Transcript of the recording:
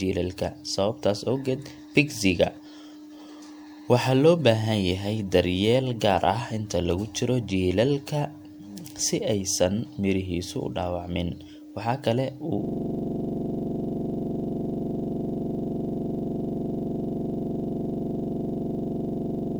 jiilaalka. Sababtaas awgeed, Pixie-ga waxaa loo baahan yahay daryeel gaar ah inta lagu jiro jiilaalka si aysan mirihiisu u dhaawacmin. Waxa kale oo